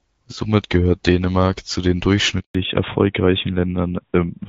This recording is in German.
Somit gehört Dänemark zu den durchschnittlich erfolgreichen Ländern im